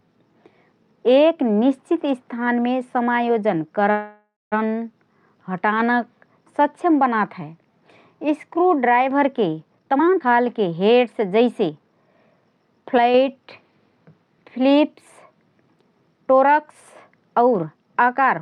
एक निश्चित स्थानमे समायोजन करन, हटानक सक्षम बनात हए । स्क्रू ड्राइभरके तमान खालके हेड्स जैसे: फ्लैट, फिलिप्स, टोरक्स और आकार